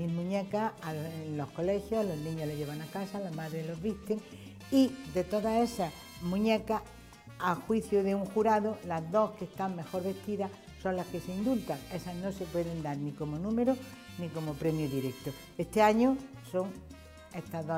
muñecas en los colegios, los niños las llevan a casa, las madres los visten y de todas esas muñecas, a juicio de un jurado, las dos que están mejor vestidas son las que se indultan. Esas no se pueden dar ni como número ni como premio directo. Este año son estas dos